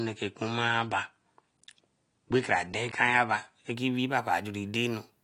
okune ka